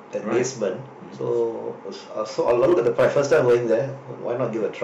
at basement so I s~ I saw a lo~ look at the price first then I going there why not give a